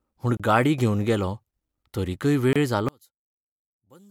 म्हूण गाडी घेवन गेलों, तरीकय वेळ जालोच. बंद